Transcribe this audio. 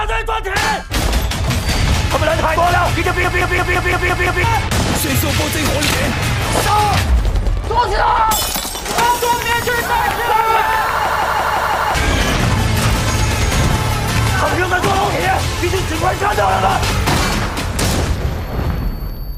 队撞墙，他们来的太多了，别枪，别迅速不最红点。必须尽快杀掉他们！